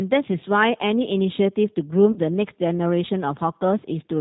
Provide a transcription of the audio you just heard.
and that is why any initiative to groom the next generation of hawkers is to